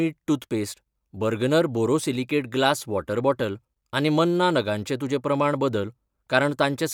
मीठ toothpaste, Bergner borosilicate glass water bottle आनी मन्ना नगांचें तुजें प्रमाण बदल कारण तांचे